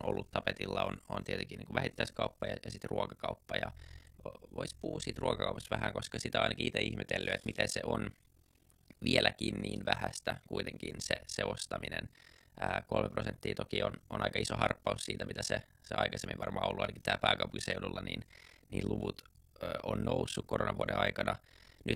ollut tapetilla, on, on tietenkin niin kuin vähittäiskauppa ja, ja sitten ruokakauppa. Ja voisi puhua siitä ruokakaupasta vähän, koska sitä on ainakin itse ihmetellyt, että miten se on – vieläkin niin vähästä kuitenkin se, se ostaminen. Kolme prosenttia toki on, on aika iso harppaus siitä, mitä se, se aikaisemmin varmaan ollut, ainakin tämä pääkaupunkiseudulla, niin, niin luvut ö, on noussut koronavuoden aikana. Nyt